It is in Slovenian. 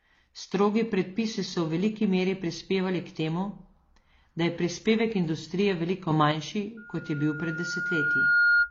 Strogi predpisi so v veliki meri prispevali k temu, da je prispevek industrije veliko manjši, kot je bil pred desetletji.